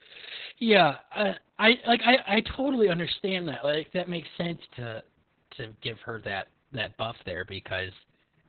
Yeah. I, uh, I like I, I totally understand that. Like that makes sense to to give her that that buff there because